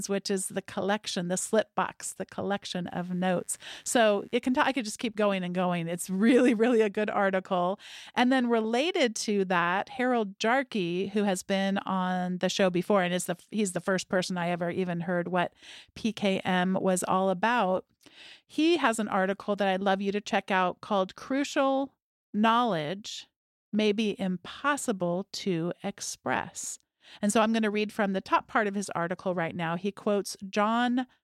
which is the collection, the slip box, the collection of notes. So it can t- I could just keep going and going. It's really, really a good article. And then related to that, Harold Jarche, who has been on the show before and is the he's the first person I ever even heard what PKM was all about. He has an article that I'd love you to check out called Crucial Knowledge May Be Impossible to Express. And so I'm going to read from the top part of his article right now. He quotes John